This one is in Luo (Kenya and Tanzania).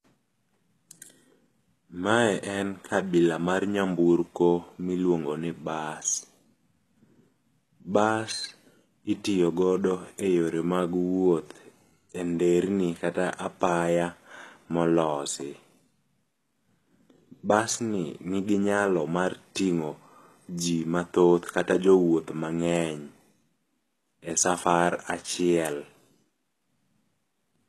Mae en kabila mar nyamburko miluongo ni bas. Bas itiyo godo e yore mag wuoth enderni kata apaya molosi. Bas ni nigi nyalo mar ting'o jii mathoth kata jowuoth mang'eny e safar achiel.